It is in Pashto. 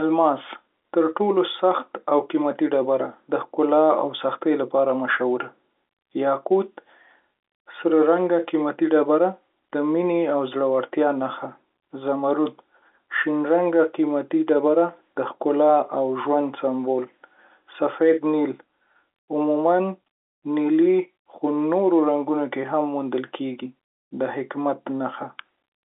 الماس تر ټولو سخت او قیمتي ډبره، د ښکلا او سختۍ لپاره مشهوره. یاقوت, سره رنګه قیمتي ډبره، د مینې او زړورتیا نښه. زمرد شین رنګه قیمتي ډبره، د ښکلا او ژوند سمبول. سفید نیل, عموماً نیلي خو نورو رنګونو کې هم موندل کېږي، د حکمت نښه